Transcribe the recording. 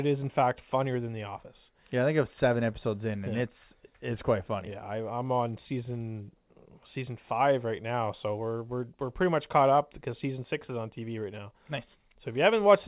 is in fact funnier than The Office. Yeah, I think I was seven episodes in, and Yeah. it's it's quite funny. Yeah, I, I'm on season season five right now, so we're we're we're pretty much caught up because season six is on TV right now. Nice. So if you haven't watched